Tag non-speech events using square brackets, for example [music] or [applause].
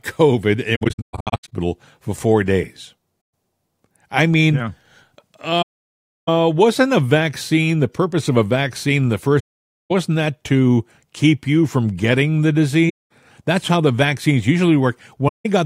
[laughs] COVID and was in the hospital for four days. I mean, yeah. uh, wasn't a vaccine the purpose of a vaccine in the first Wasn't that to keep you from getting the disease? That's how the vaccines usually work. When got